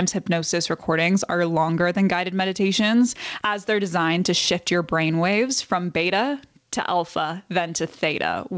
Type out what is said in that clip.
hypnosis recordings are longer than guided meditations as they're designed to shift your brain waves from beta to alpha, then to theta,